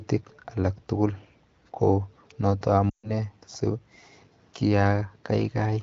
alaktugul ko notok amune si kiakaikai